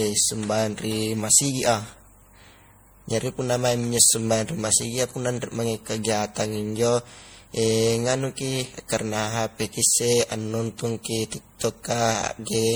sumbayang ri masigi a, jari punna maingmi injo a sumbayang ri masigi a punna anre mange kegiatan injo nganuki akkarena hp ki isse, anontongki tiktokka, a gem